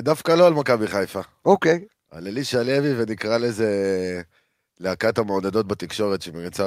דווקא לא על מכבי חיפה. אוקיי. על אלישע לוי, ונקרא לזה להקת המעודדות בתקשורת, שמריצה